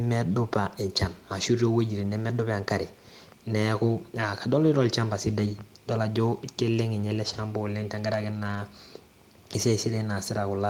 nemedupa enkare neaku kadolita olchamba sidsi idol ajo kelelkng esidai tenkaraki esiai sidai naasita